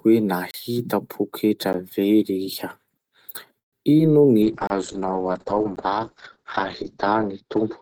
hoe nahita poketra very iha. Ino gn'azonao atao mba hahià gny tompony